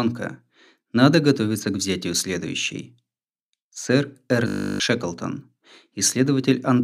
планка, надо готовиться к взятию следующей. Сэр Эрнест Шеклтон, исследователь